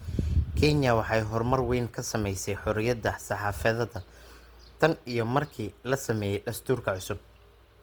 Kenya waxay horumar weyn ka samaysay xoriyadda saxaafadda tan iyo markii la sameeyay dastuurka cusub.